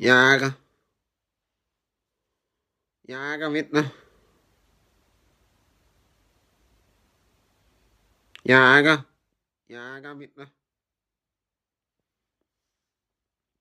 ya aga ya aga vít đó ya aga ya aga vít đó